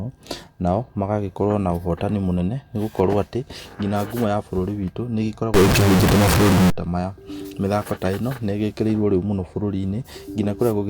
nao magagĩkorwo na ũhotani mũnene nĩgũkorwo atĩ nginya ngumo ya bũrũri witũ nĩ ĩgĩkoragwo ihũnjĩte mabũrũri-inĩ ta maya, mĩthako ta ĩno nĩ ĩgĩkĩrĩirwo rĩu mũno bũrũri-inĩ nginya kũrĩa